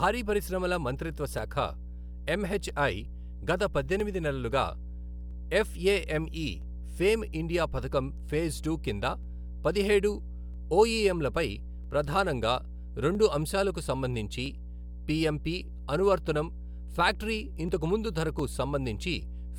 భారీ పరిశ్రమల మంత్రిత్వ శాఖ ఎంహెచ్ఐ గత పద్దెనిమిది నెలలుగా ఎఫ్ఎఎంఇ ఫేమ్ ఇండియా పథకం ఫేజ్ టు కింద పదిహేడు ఒఇఎంలపై ప్రధానంగా రెండు అంశాలకు సంబంధించి పిఎంపి అనువర్తనం ఫ్యాక్టరీ ఇంతకు ముందు ధరకు సంబంధించి